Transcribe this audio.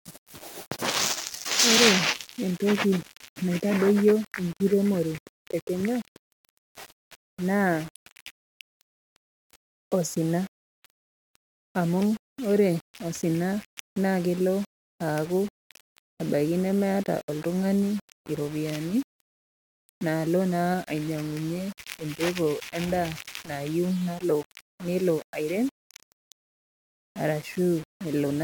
Ore entoki naitodoyie enkiremore tee Kenya naa osinaanu ore osina naa kelo akuu ebaiki nemeeta oltung'ani eropiani nalo ainyiang'unye embekuu endaa nayieu nelo airem ashu